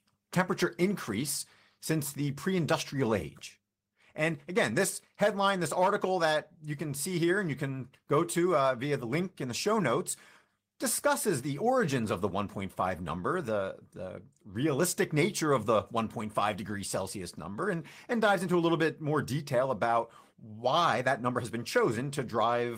temperature increase since the pre-industrial age. And again, this headline, this article that you can see here and you can go to uh, via the link in the show notes discusses the origins of the 1.5 number, the, the realistic nature of the 1.5 degrees Celsius number, and, and dives into a little bit more detail about why that number has been chosen to drive